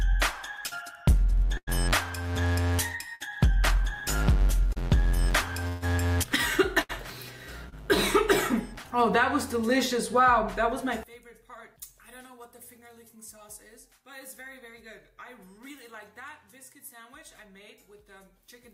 Oh, that was delicious. Wow, that was my favorite part. I don't know what the finger licking sauce is, but it's very, very good. I really like that biscuit sandwich I made with the chicken tenders